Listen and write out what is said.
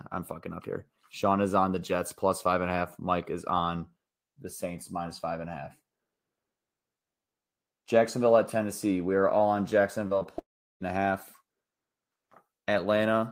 I'm fucking up here. Sean is on the Jets plus five and a half. Mike is on the Saints minus five and a half. Jacksonville at Tennessee. We are all on Jacksonville plus and a half. Atlanta